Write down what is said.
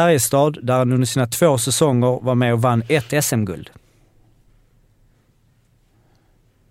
Färjestad där han under sina två säsonger var med och vann ett SM-guld.